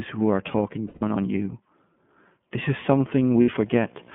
who are talking down on you. This is something we forget,